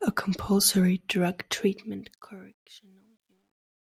A Compulsory Drug Treatment Correctional unit